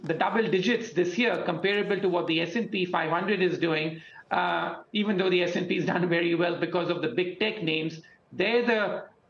the double digits this year, comparable to what the S&P 500 is doing. Uh, even though the S&P has done very well because of the big tech names, there the